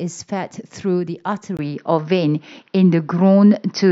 is fed through the artery or vein in the groin to